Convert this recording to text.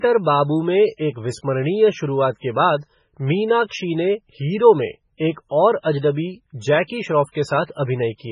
बाबू में एक विस्मरणीय शुरुआत के बाद, मीनाक्षी ने हीरो में एक और अजनबी जैकी श्रॉफ़ के साथ अभिनय